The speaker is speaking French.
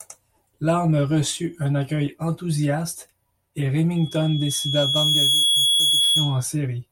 L'arme reçut un accueil enthousiaste et Remington décida d'engager une production en série.